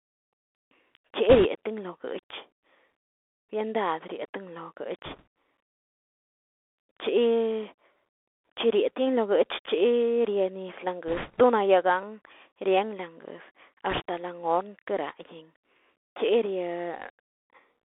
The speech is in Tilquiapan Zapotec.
cherieten loguech biendad rieten loguech, chi- chirietin loguech chirienislang stonayagan rienlang axta langon guerayin chirie-